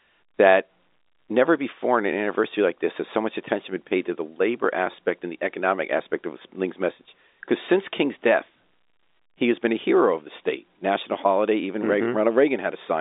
that never before in an anniversary like this has so much attention been paid to the labor aspect and the economic aspect of King's message. Because since King's death he has been a hero of the state, national holiday. Even mm-hmm. Reagan, Ronald Reagan had to sign